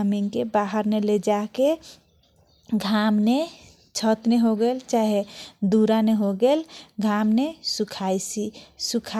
हमीनके वारने लेजाके, घामने छतने होगेल चाहे दुराने होगेल, घामने सुकाइछि